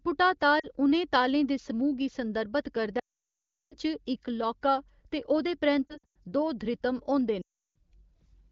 त्रिपुटा ताल उ'नें तालें दे समूह् गी संदर्भत करदा च इक लौह्‌‌का ते ओह्‌‌‌दे परैंत्त दो धृतम होंदे